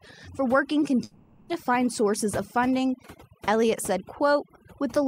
for working continually to find sources of funding. Elliott said, quote, with the